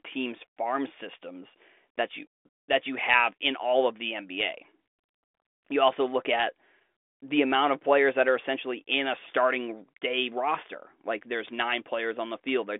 team's farm systems that you that you have in all of the NBA. You also look at the amount of players that are essentially in a starting day roster. Like there's nine players on the field. Like